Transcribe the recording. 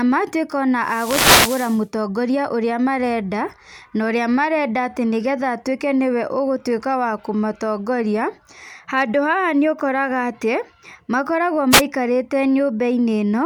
matuĩka agũcagũra mũtongoria ũrĩa marenda, na ũrĩa marenda nĩgetha atuĩke nĩwe ũgũtuĩka wa kũmatongoria, handũ haha nĩũkoraga atĩ, makoragwo maikarĩte nyũmba-inĩ ĩno